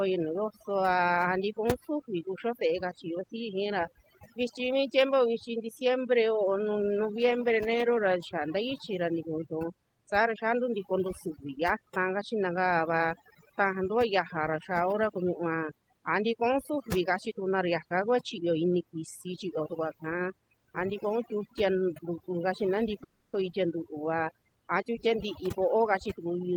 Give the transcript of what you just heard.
nuju yoosova, a tikoun sufi kuxio se'e kachi yuvasii xii ra, vichi vi tiempo vichi diciembre yoo, noviembre, enero ra xiaa ntaichi ra tiku vituu saara xiantu ntikontu sufi xata kachinakava tajantua xiaja ra xiaa hora kuñua, a tikoun sufi kachitukuna ra yakakua chiyo ini kisi chito tukua kaa, a tikoun tiutia ntu'u kachina tikuo tiutia ntu'uva, a tiutia ntii koo kachi tuku yu